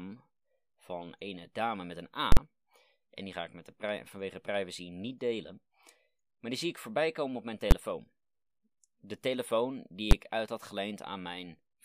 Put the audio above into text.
van een dame met een A, en die ga ik met de vanwege privacy niet delen, maar die zie ik voorbij komen op mijn telefoon. De telefoon die ik uit had geleend aan mijn